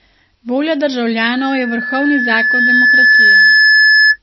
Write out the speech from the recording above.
Volja državljanov je vrhovni zakon demokracije!